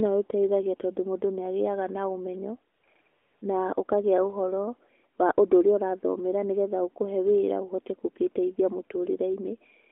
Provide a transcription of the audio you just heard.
Ĩno ĩteithagia tondũ mũndũ nĩ agĩaga na ũmenyo na ũkagĩa ũhoro wa ũndũ ũrĩa ũrathomera, nĩgetha ũkũhe wĩra ũhote gũgĩĩteithia mũtũrĩre-inĩ